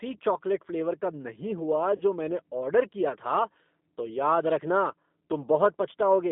Chocolate flavour का नहीं हुआ जो मैंने ऑर्डर किया था, तो याद रखना तुम बहुत पछताओगे।